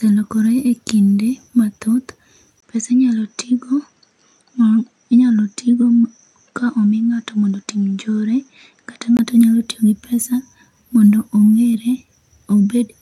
oselokore ekinde mathoth pesa inyalo tigo inyalo tigo ka omi ng'ato otim njore kata ng'ato nyalo tiyo gi pesa mondo omire obed